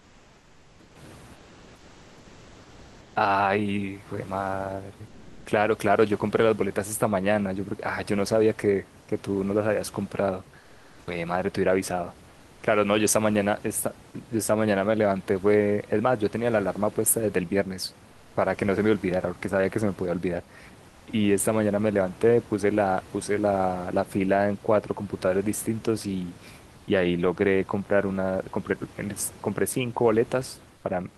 ay, hijo de madre. Claro, claro, yo compré las boletas esta mañana. Yo, creo que- ah, yo no sabía que, que tú no las habías comprado. Güey, madre, te hubiera avisado. Claro, no, yo esta mañana, esta, yo esta mañana me levanté, fue, es más, yo tenía la alarma puesta desde el viernes para que no se me olvidara, porque sabía que se me podía olvidar. Y esta mañana me levanté, puse la, puse la, la fila en cuatro computadores distintos y, y ahí logré comprar una, compré, en es- compré cinco boletas para,